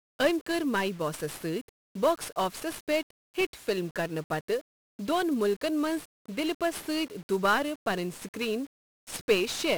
أمۍ کٔرۍ مائۍ باسَس سۭتۍ باکس آفسَس پٮ۪ٹھ ہِٹ فِلِم کرنہٕ پتہٕ دوٚن مُلکَن منٛز دلیپَس سۭتۍ دُوبارٕ پنٕنۍ سکرین سپیس شیئر۔